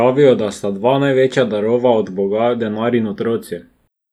Pravijo, da sta dva največja darova od Boga, denar in otroci.